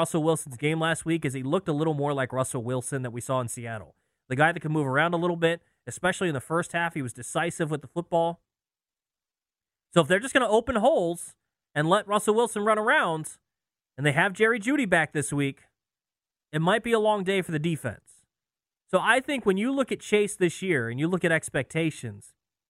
Russell Wilson's game last week is he looked a little more like Russell Wilson that we saw in Seattle. The guy that can move around a little bit, especially in the first half, he was decisive with the football. So if they're just going to open holes and let Russell Wilson run around and they have Jerry Jeudy back this week, it might be a long day for the defense. So I think when you look at Chase this year and you look at expectations,